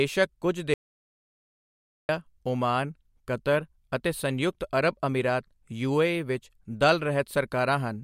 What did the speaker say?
ਬੇਸ਼ੱਕ ਕੁਝ ਦੇਸ਼ਾਂ ਓਮਾਨ ਕਤਰ ਅਤੇ ਸੰਯੁਕਤ ਅਰਬ ਅਮੀਰਾਤ ਯੂਏਈ ਵਿੱਚ ਦਲ ਰਹਿਤ ਸਰਕਾਰਾਂ ਹਨ।